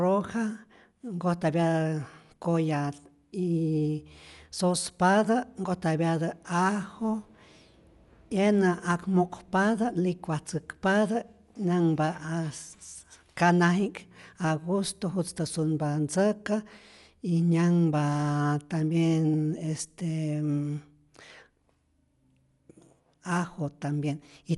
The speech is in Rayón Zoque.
roja nkojyapyatä koya y sospatä nkojtapyatä ajo, jenä' ak mo'kpatä licuatzäkpatä, nyanhpa a canaji'k a gusto jutztä sunpa ntzäkä, y nyanhp tambien est ajo tambien, y